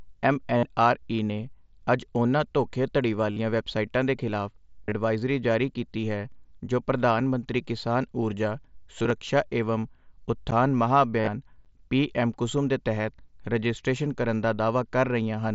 M N R E ਨੇ ਅੱਜ ਉਨ੍ਹਾਂ ਧੋਖੇ ਧੜੀ ਵਾਲੀਆਂ ਵੈੱਬਸਾਈਟਾਂ ਦੇ ਖ਼ਿਲਾਫ਼ ਅਡਵਾਈਜ਼ਰੀ ਜਾਰੀ ਕੀਤੀ ਹੈ, ਜੋ ਪ੍ਰਧਾਨ ਮੰਤਰੀ ਕਿਸਾਨ ਊਰਜਾ ਸੁਰੱਕਸ਼ਾ ਏਵਮ ਉਥਾਨ ਮਹਾਅਭਿਆਨ ਪੀ ਐੱਮ ਕੁਸੁਮ ਦੇ ਤਹਿਤ ਰਜਿਸਟ੍ਰੇਸ਼ਨ ਕਰਨ ਦਾ ਦਾਅਵਾ ਕਰ ਰਹੀਆਂ